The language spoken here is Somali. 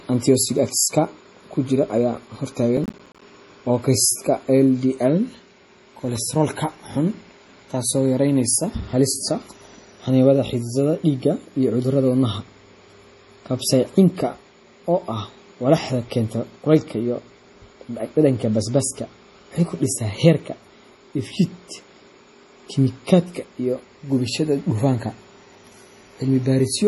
Antioxidantska ku jira ayaa ka hortagaan oksaydhka LDL kolestaroolka xun, taasoo yareynaysa halista xannibaadda xididdada dhiigga iyo cudurrada wadnaha. Capsaicinka, oo ah walaxda keenta kulaylka iyo dhadhanka basbaaska, waxay kordhisaa heerka dheefshiid kiimikaadka iyo gubashada dufanka. Cilmibaarisyo